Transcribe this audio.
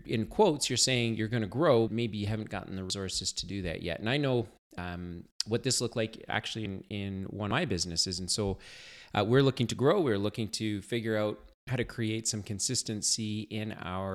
in quotes you're saying you're going to grow maybe you haven't gotten the resources to do that yet and i know um, what this looked like actually in in one my businesses and so uh, we're looking to grow we're looking to figure out how to create some consistency in our